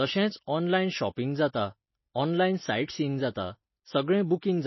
तशेंच online shopping जाता, online sightseeing जाता, सगळें booking